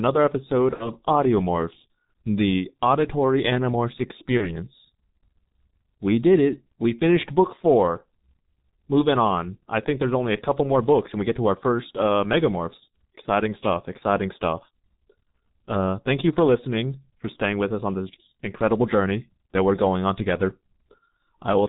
another episode of Audiomorphs, the auditory Animorphs experience. We did it. We finished book four. Moving on. I think there's only a couple more books, and we get to our first uh, Megamorphs. Exciting stuff. Exciting stuff. Uh, thank you for listening, for staying with us on this incredible journey that we're going on together. I will